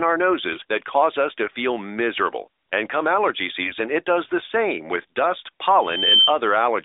our noses that cause us to feel miserable. And come allergy season, it does the same with dust, pollen, and other allergens.